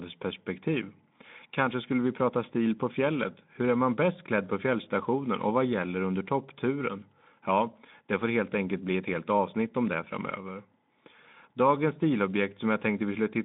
perspektiv. Kanske skulle vi prata stil på fjället. Hur är man bäst klädd på fjällstationen och vad gäller under toppturen? Ja, det får helt enkelt bli ett helt avsnitt om det framöver. Dagens stilobjekt som jag tänkte vi skulle titta